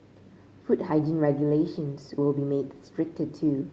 food hygiene regulations will be made stricter too